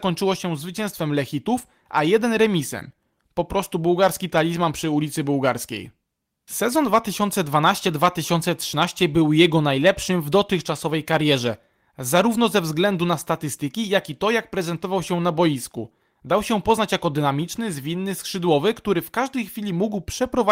zakończyło się zwycięstwem Lechitów, a jeden remisem. Po prostu bułgarski talizman przy ulicy Bułgarskiej. Sezon 2012-2013 był jego najlepszym w dotychczasowej karierze, zarówno ze względu na statystyki, jak i to, jak prezentował się na boisku. Dał się poznać jako dynamiczny, zwinny skrzydłowy, który w każdej chwili mógł przeprowadzić